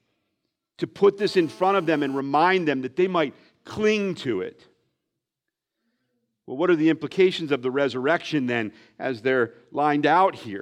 to put this in front of them and remind them that they might cling to it. Well, what are the implications of the resurrection then as they're lined out here?